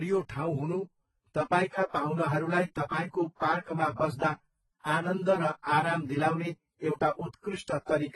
हरियो ठाउँ हुनु तपाईँका पाहुनाहरूलाई तपाईँको पार्कमा बस्दा आनन्द र आराम दिलाउने एउटा उत्कृष्ट तरिका